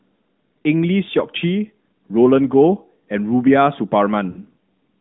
Eng Lee Seok Chee Roland Goh and Rubiah Suparman